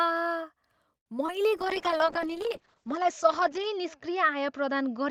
आहा, मैले गरेका लगानीले मलाई सहजै निस्क्रिय आय प्रदान